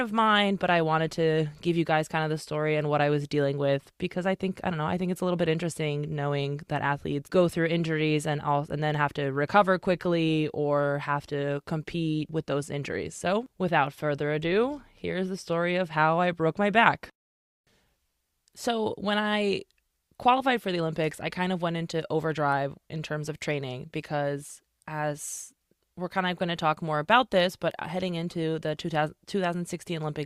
of mine. But I wanted to give you guys kind of the story and what I was dealing with because I think, I don't know, know, I think it's a little bit interesting knowing that athletes go through injuries and all, and then have to recover quickly or have to compete with those injuries. So, without further ado, here's the story of how I broke my back. So, when I qualified for the Olympics, I kind of went into overdrive in terms of training because as we're kind of going to talk more about this, but heading into the 2000, 2016 Olympic